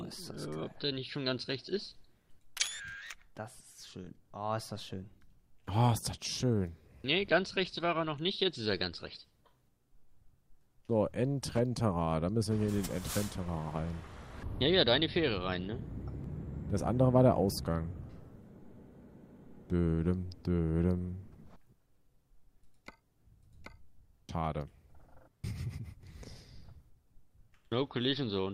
Boah, äh, ob der nicht schon ganz rechts ist. Das schön. Oh, ist das schön. Oh, ist das schön. Nee, ganz rechts war er noch nicht, jetzt ist er ganz rechts. So, Entrenterer. Da müssen wir hier in den Entrenterer rein. Ja, ja, deine Fähre rein, ne? Das andere war der Ausgang. Dödem, dödem. Schade. no Collision Zone,